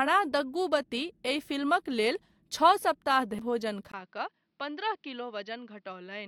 राणा दग्गूबती एहि फिल्मक लेल छओ सप्ताह धरि भोजन खा कऽ पन्द्रह किलो वजन घटौलनि।